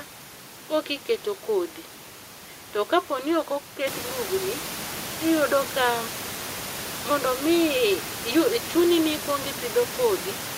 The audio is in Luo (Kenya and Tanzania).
koka ikero kodhi. To kaponi ok oket bugni, to iyudo ka mondo mi iyud, chuni ni ikwong ipidho kodhi